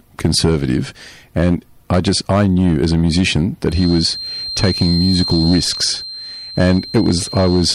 conservative. And I just, I knew as a musician that he was taking musical risks. And it was, I was,